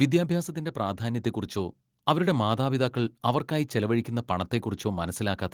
വിദ്യാഭ്യാസത്തിന്റെ പ്രാധാന്യത്തെക്കുറിച്ചോ അവരുടെ മാതാപിതാക്കൾ അവർക്കായി ചെലവഴിക്കുന്ന പണത്തെക്കുറിച്ചോ മനസ്സിലാക്കാത്ത